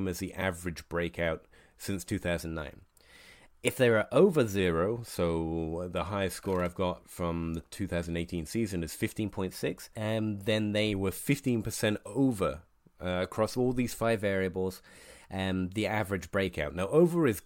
as the average breakout since 2009. If they are over zero, so the highest score I've got from the 2018 season is 15.6, and um, then they were 15% over uh, across all these five variables um, the average breakout. Now, over is